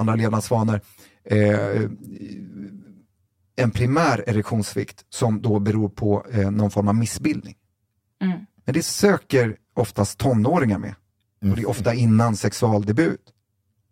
andra levnadsvanor. Eh, en primär erektionssvikt som då beror på eh, någon form av missbildning. Mm. Men det söker oftast tonåringar med. Och det är mm. ofta innan sexualdebut.